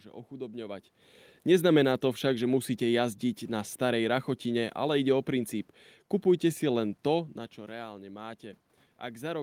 ochudobňovať. Neznamená to však, že musíte jazdiť na starej rachotine, ale ide o princíp. Kupujte si len to, na čo reálne máte. Ak za rok